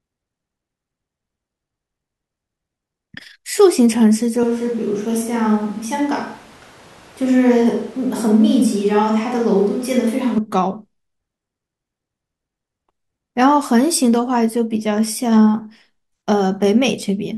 竖形城市就是比如说像香港。就是很嗯很密集，然后它的楼都建得非常的高。然后横行的话，就比较像呃北美这边，